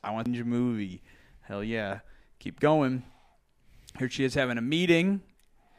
I want Neenja Movie. Hell yeah. Keep going. Here she is having a meeting.